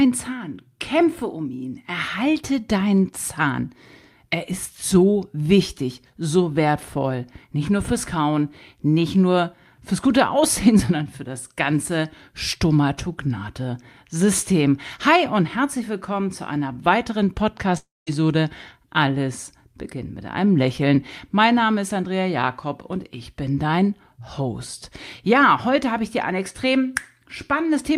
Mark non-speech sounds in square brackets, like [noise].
deinen Zahn. Kämpfe um ihn. Erhalte deinen Zahn. Er ist so wichtig, so wertvoll. Nicht nur fürs Kauen, nicht nur fürs gute Aussehen, [laughs] sondern für das ganze stomatognate System. Hi und herzlich willkommen zu einer weiteren Podcast-Episode. Alles beginnt mit einem Lächeln. Mein Name ist Andrea Jakob und ich bin dein Host. Ja, heute habe ich dir ein extrem spannendes Thema